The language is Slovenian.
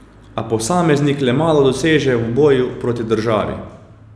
A posameznik le malo doseže v boju proti državi.